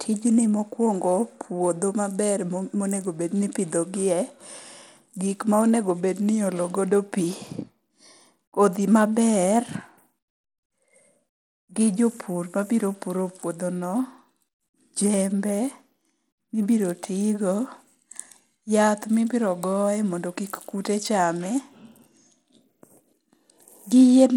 tijni mokwongo puodho maber monegobedni ipidhogiye, gik monegobed ni iolo godo pi, kodhi maber gi jopur mabiro puro puodhono, jembe mibiro tigo, yath mibiro goe mondo kik kute chame, gi yiende